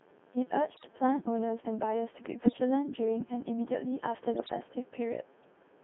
it urged plant owners and buyers to be vigilant during and immediately after the festive period